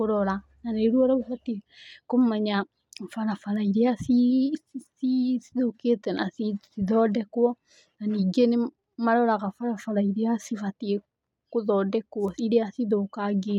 kũrora na nĩruo rũbatiĩ kũmenya barabara iria cithũkĩte na cithondekwo na ningĩ nĩ maroraga barabara iria cibatiĩ gũthondekwo, iria cithũkangĩte.